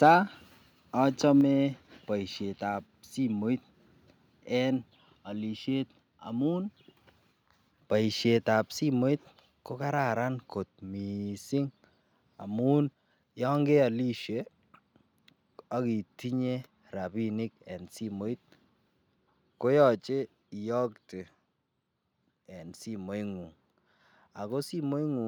netai ocheme boisheet ab simeert en ollishet omuuun, boisheet ab simeert kogararan koot misiing yon geolishe ak itinye rabinik en simoit koyoche iyokte en simoiit nguung, ago simoit